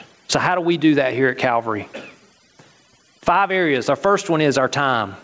So, how do we do that here at Calvary? Five areas. Our first one is our time.